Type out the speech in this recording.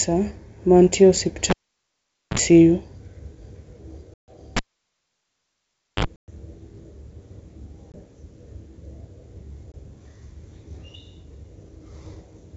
mantie osiptal, ICU.